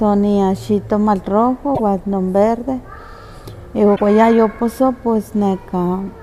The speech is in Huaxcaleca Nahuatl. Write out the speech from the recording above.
noposoniah xitomatl rojo wan non verde, iwa ka yayoposonk pues neka